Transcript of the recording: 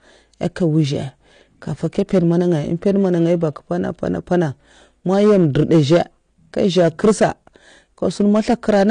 ngaya èm mpèna mèn ngaya ba mannkè mpèna mpèna mannnyrèèma dirdè zhè nkè nzhè nkèr sa mmazlèk ng'kèra